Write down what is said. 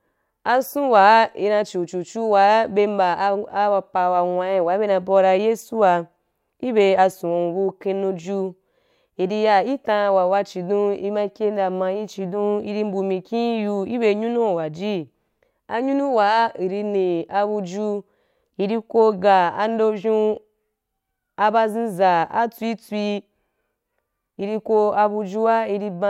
Ason wa ī na chu chu chu wa be mba a ai apa wa nwai wa be na bau dan yesua ki be ason bu akenju i ri ya ki tam wa wa chidon i ma ke mbya ma yi chidon i ma ke mbya ma yi chidon i ri mbu mikin yiu ki be annyunua ji anyunu wa i di nde abuju i di ko ga ando avyou n bazin za tswi tswi i ri ko abujua i ri ban